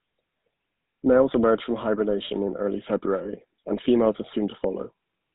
Males emerge from hibernation in early February and females are soon to follow.